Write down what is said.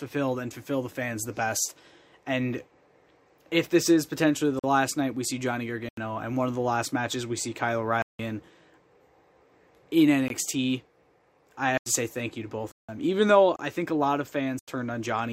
fulfilled and fulfill the fans the best. And if this is potentially the last night we see Johnny Gargano and one of the last matches we see Kyle O'Reilly in in NXT, I have to say thank you to both them. Even though I think a lot of fans turned on Johnny